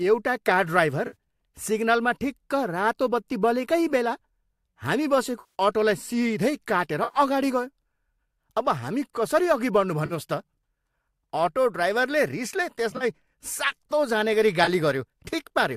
एउटा car driver सिग्नलमा ठिक्क रातो बत्ती बलेकै बेला हामी बसेको अटोलाई सिधै काटेर अगाडि गयो। अब हामी कसरी अघि बढ्नु भन्नुहोस् त! अटो ड्राइभरले रिसले त्यसलाई सातो जानेगरी गाली गऱ्यो! ठिक पाऱ्यो!